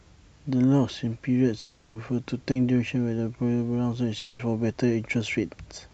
the locks in periods refers to duration where A borrower is bound to A bank in exchange for better interest rates